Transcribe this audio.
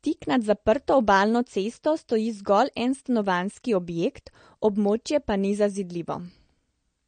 Tik nad zaprto obalno cesto stoji zgolj en stanovanjski objekt, območje pa ni zazidljivo.